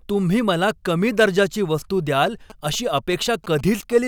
तुम्ही मला कमी दर्जाची वस्तू द्याल अशी अपेक्षा कधीच केली